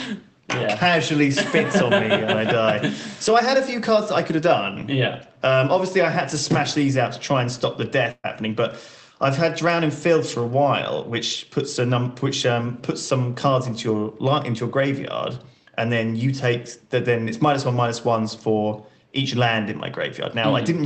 yeah. casually spits on me and I die. So I had a few cards that I could have done. Yeah. Um, obviously, I had to smash these out to try and stop the death happening, but I've had Drown in Filth for a while, which puts a num- which um, puts some cards into your li- into your graveyard, and then you take that. Then it's minus one minus ones for each land in my graveyard. Now mm. I hmm. didn't